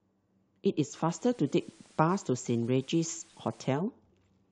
it is faster to take bus to Saint Regis Hotel